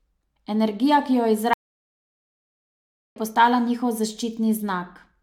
Energija, ki jo izražajo postala njihov zaščitni znak.